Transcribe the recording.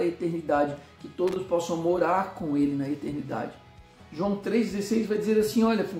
eternidade, que todos possam morar com ele na eternidade. João 3,16 vai dizer assim: Olha, porque